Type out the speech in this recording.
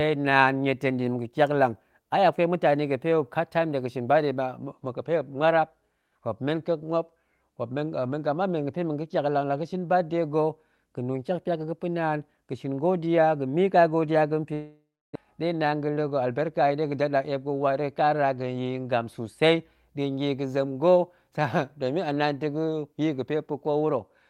naan niet hen nɗa̱a̱n ma̱ga̱ tyaklang, ai akwei mutani ga̱pe muop kat time dega̱ shin birthday ba ma ga̱pe muop muarap, muop men kek muop, ama men ga̱pe men ga̱ tyaklang la ga̱shin birthday ga, ga̱ nin tyakpya ga̱ ga̱pa̱ naan ga̱shin godiya ga̱ mika kiu tan ga̱ mpin ɗe naan ga̱pa̱ alberka yi ɗega̱ daɗa eep ga̱ waarɗega kara ga̱ yii yi ngam susei, nɗa̱a̱n yii ga̱zem ga̱, domin a naan ta̱ ga̱ yii ga̱pe ko wuro